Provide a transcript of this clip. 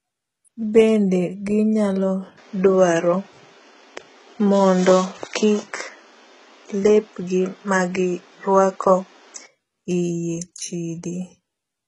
bende ginyalo dwaro mondo kik lepgi magirwako iye chidi.